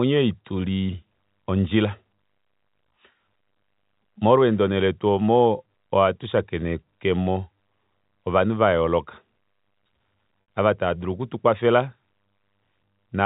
ei tuli ondjila molweendo neeletu omo ohatu shakenekemo ovanhu vayooloka ova tava dulu okutukwafela